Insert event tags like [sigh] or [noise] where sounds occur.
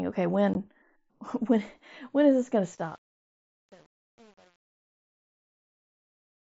okay, when, [laughs] when, when is this going to stop? Because anybody with ADHD knows that